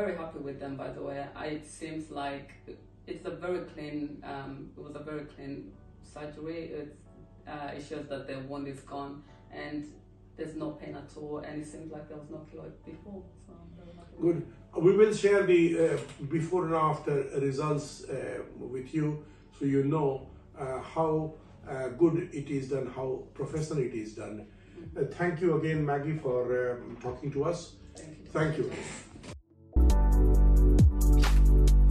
very happy with them, by the way. I, it seems like it's a very clean. Um, it was a very clean surgery. It's, uh, it shows that the wound is gone and there's no pain at all, and it seems like there was no keloid before. So Good. We will share the uh, before and after results uh, with you, so you know uh, how uh, good it is done, how professional it is done. Uh, thank you again, Maggie, for um, talking to us. Thank you. Thank you.